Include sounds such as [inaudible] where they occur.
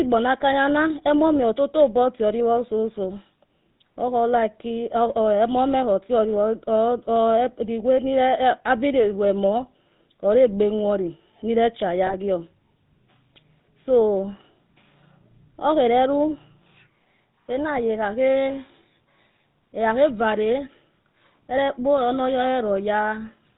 bono. akanyana amome. ototobo tioliuo soso. okuo like, [hesitation] abililuemo ore egbe muoru. nireouaya gwoa, so okuorola anaya ekuhakhe ware elekpo loreruo oya